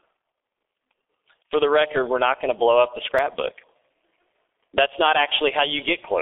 For the record, we're not going to blow up the scrapbook. That's not actually how you get